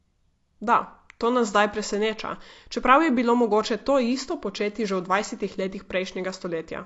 Da, to nas zdaj preseneča, čeprav je bilo mogoče to isto početi že v dvajsetih letih prejšnjega stoletja.